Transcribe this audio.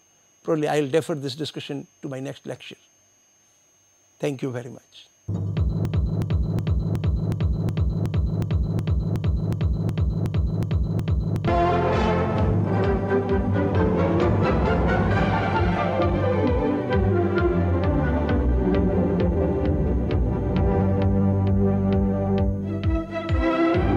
Probably I will defer this discussion to my next lecture. Thank you very much.